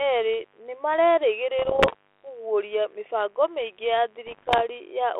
ĩrĩ nĩ marerĩgĩrĩrio kũguũria mĩbango mĩingĩ ya thirikari ya